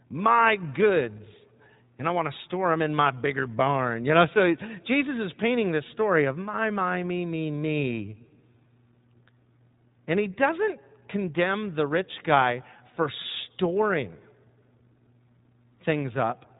my goods, and I want to store them in my bigger barn. You know, so Jesus is painting this story of my, my, me, me, me. And he doesn't condemn the rich guy for storing things up.